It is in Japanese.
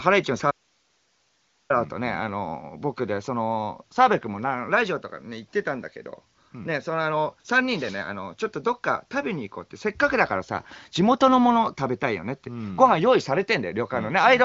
ハライチの澤ラオとね、あの、僕で、その、澤部君もな、ラジオとかね、行ってたんだけど、ね、そのあの、三人でね、あの、ちょっとどっか食べに行こうって、せっかくだからさ、地元のもの食べたいよねって。うん、ご飯用意されてんだよ、旅館のね。間